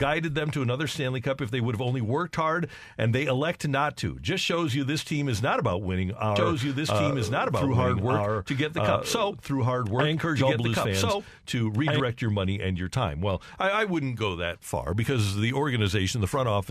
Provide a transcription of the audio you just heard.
guided them to another Stanley Cup if they would have only worked hard, and they elect not to. Just shows you this team is not about winning our uh, through hard work to get the cup. So I encourage all Blues fans to redirect your money and your time. Well, I, I, wouldn't go that far because the organization, the front office,